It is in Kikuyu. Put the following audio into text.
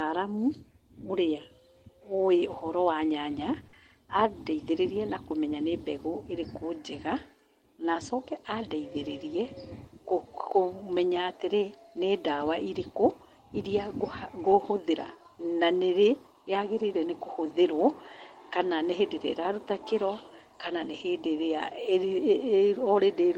mũtaaramu ũrĩa oĩũhoro wa nyanya, andeithĩrĩrie na kũmenya nĩmbegũ ĩrĩkũ njega kũ kũmenya atĩrĩ, nĩ ndawa irĩkũ iria ngũha ngũhũthĩra na nĩrĩ yagĩrĩirwo nĩkũhũthĩrwo, nĩhĩndĩ ĩrĩa ĩraruta kĩro, kana nĩhĩndĩ ĩrĩa already